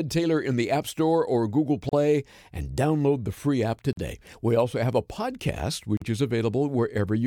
Ed Taylor in the App Store or Google Play and download the free app today. We also have a podcast, which is available wherever you